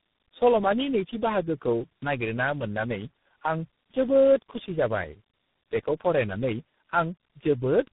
सल'मानि नैथि बाहागोखौ नागिरना मोन्नानै आं जोबोद खुसि जाबाय। बेखौ फरायनानै आं जोबोद